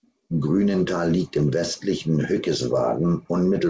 Grünenthal liegt im westlichen Hückeswagen unmittelbar